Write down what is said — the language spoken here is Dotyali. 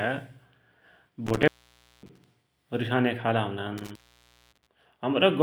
रिसान्या खालका हुनान, हमरा